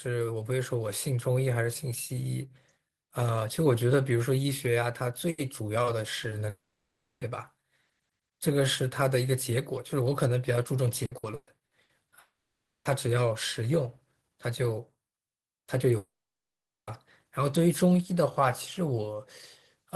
是我不会说我信中医还是信西医。呃，其实我觉得，比如说医学呀，它最主要的是能吧？这个是它的一个结果，就是我可能比较注重结果论。它只要实用，它就它就有吧。然后对于中医的话，其实我，